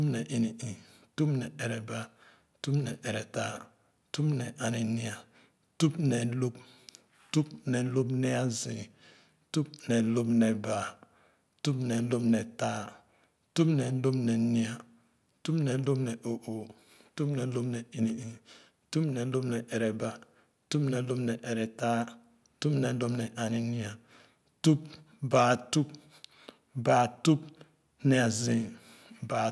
ne em-u tup ne ereba, tup ne eretaa, tup ne anima tup ne w̃p, tup ne azii, tupne w̃p nee baa, tup ne w̃p ne ini-ii, tup ne w̃p ne ereba tup ne w̃p ne ere taa, tup ne w̃p ne aninia tup, baa tup, baa tup ne a zii, baa